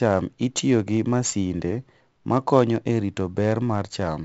cham itimo gi masinde makonyo e rito ber mar cham.